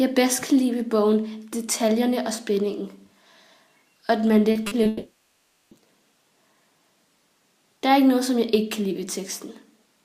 jeg bedst kan lide ved bogen, detaljerne og spændingen og at man lidt kan leve Der er ikke noget, som jeg ikke kan lide ved teksten.